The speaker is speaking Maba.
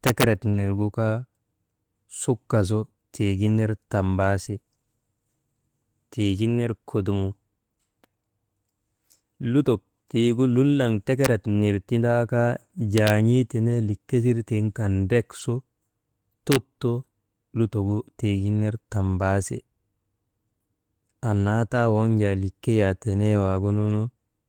tekeret nirgu kaa sukka su tigin ner tambaasi, tiigin ner kudumu lutok tiigu lulnak tekeret nir tindaakaa jaan̰ii tenee likesir tiŋ kan nrek su tutu lutogu tigin ner tambaasi annaa taa waŋ jaa likeyaa tenee waagununu